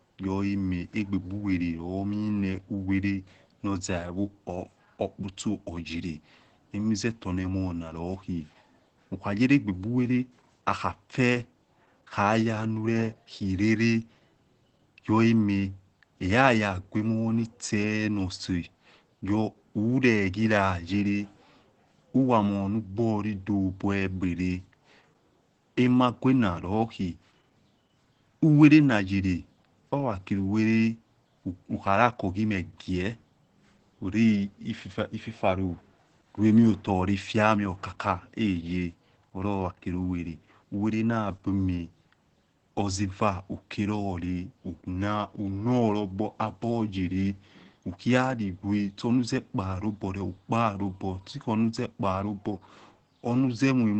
yohema ogbebu uwele omiene nor ozaivo or opotso oyele omazo tomona lookhi hukhayele ogbegbu uwele khafe, khayanule, khirere yohemam eyaya guemo rutse notse yokhule khilayele huwamonugborlidobor egbere, amagwena loho uwelonayele huwakhili hukharako ghimeh gieh urue ifufu alo ruomeh otore fia meh yo kaka heye owakhilu uwele, uwele nabiame ozova hukorore hunolurbor aboryele huke logure tonuzekpalobor le hukpalobor tsi hunu rokpalobor